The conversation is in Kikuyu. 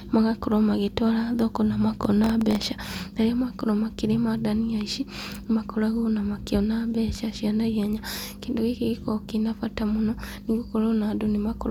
magakorwo magĩtwara thoko na makona mbeca. Rĩrĩa makorwo makĩrĩma ndania ici, nĩmakoragwo ona makĩona mbeca cia naihenya. Kĩndũ gĩkĩ gĩkoragwo kĩna bata mũno, nĩgũkorwo ona andũ nĩmakoragwo